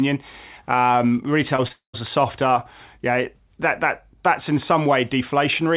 opinion. Um, retail sales are softer. Yeah, that, that, that's in some way deflationary,